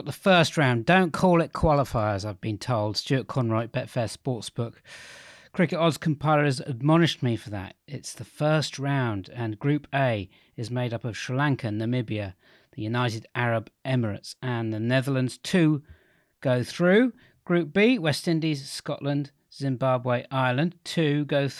the first round. Don't call it qualifiers, I've been told. Stuart Conroy, Betfair Sportsbook. Cricket odds compilers admonished me for that. It's the first round, and Group A is made up of Sri Lanka, Namibia, the United Arab Emirates, and the Netherlands. Two go through. Group B, West Indies, Scotland, Zimbabwe, Ireland. Two go